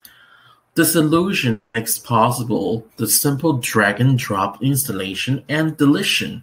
This illusion makes possible the simple drag-and-drop installation and deletion